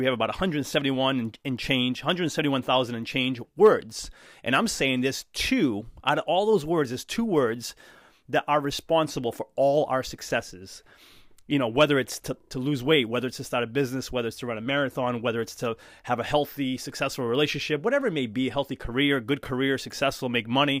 we have about 171 and, change, 171,000 and change words. And I'm saying this two out of all those words, there's two words that are responsible for all our successes you know, whether it's to, to lose weight, whether it's to start a business, whether it's to run a marathon, whether it's to have a healthy, successful relationship, whatever it may be, healthy career, good career, successful, make money,